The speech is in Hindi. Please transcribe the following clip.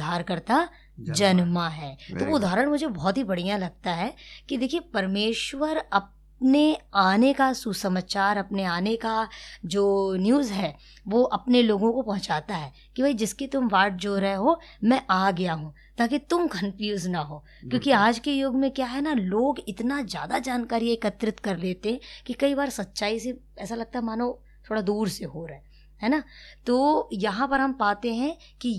उद्धार करता जन्मा है तो वो उदाहरण मुझे बहुत ही बढ़िया लगता है कि देखिए परमेश्वर अपने आने का सुसमाचार अपने आने का जो न्यूज़ है वो अपने लोगों को पहुंचाता है कि भाई जिसकी तुम वाट जो रहे हो मैं आ गया हूँ ताकि तुम कंफ्यूज ना हो क्योंकि आज के युग में क्या है ना लोग इतना ज़्यादा जानकारी एकत्रित कर लेते हैं कि कई बार सच्चाई से ऐसा लगता मानो थोड़ा दूर से हो रहा है है ना तो यहाँ पर हम पाते हैं कि